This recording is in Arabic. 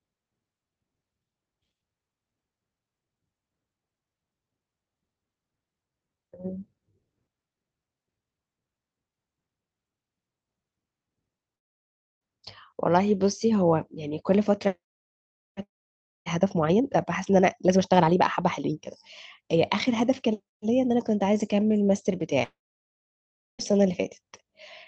والله بصي هو يعني كل فترة هدف معين بحس ان انا لازم اشتغل عليه بقى حبة حلوين كده آه، اخر هدف كان ليا ان انا كنت عايزة اكمل الماستر بتاعي السنة اللي فاتت